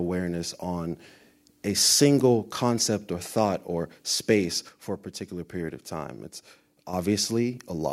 awareness on a single concept or thought or space for a particular period of time. It's obviously a loss